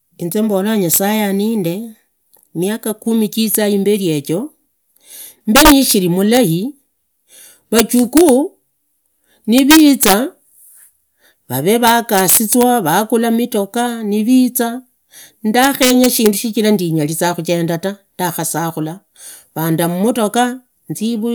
Inze mbolaa nyasuye aninde, miaku kumi ziiza imberi yejo mbe nishiri mulai, vajukuu niviiza vavee, vagasizwa varee vagula mitoka niviiza, ndakhenya shindu shichira ndinyaliza khuhenda tu dukhasa khula vandaa mumutokha, nzie